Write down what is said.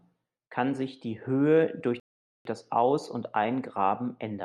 kann sich die Höhe durch das Aus- und Eingraben ändern.